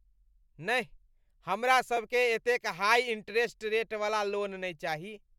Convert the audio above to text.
नहि! हमरा सबकेँ एतेक हाइ इन्टरेस्ट रेटवला लोन नहि चाही।